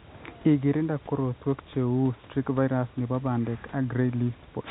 igirinda korotwek che uu streak virus ne bo bandek ak gray leaf spot